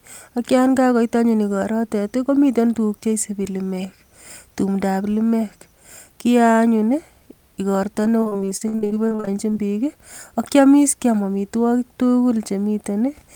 akyon kakoit anyone igorotet komiten tuguuk cheisibii limek. Tumdab limek, kiyoe anyun igortoo newoo missing nekiboiboenyiin biik, ak kiomis kiam amitwogiik tugul chemiiten.